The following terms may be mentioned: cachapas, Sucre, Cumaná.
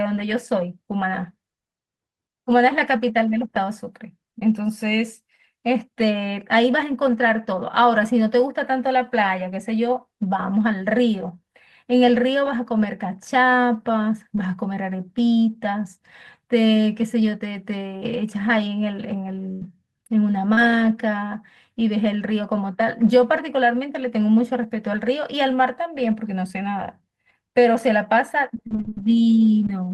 donde yo soy, Cumaná. Cumaná es la capital del estado Sucre. Entonces, este, ahí vas a encontrar todo. Ahora, si no te gusta tanto la playa, qué sé yo, vamos al río. En el río vas a comer cachapas, vas a comer arepitas, te, qué sé yo, te, te echas ahí en el, en el, en una hamaca y ves el río como tal. Yo particularmente le tengo mucho respeto al río y al mar también, porque no sé nada, pero se la pasa divino,